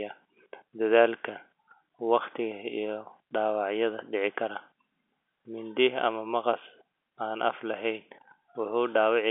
dadalka, waqtiga iyo dawacyada dici karan mindi ama maqas aan aaf lahayn wuxu dawici